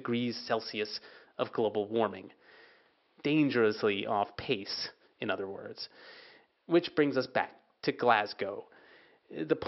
degrees Celsius of global warming. Dangerously off pace, in other words. Which brings us back to Glasgow the